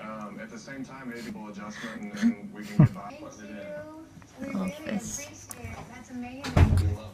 But, um, at the same time, maybe simple adjustment and, and we can get back.